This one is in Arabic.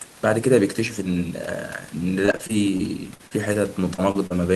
بعد كده بيكتشف ان آه، ان لا في في حتت متناقضة ما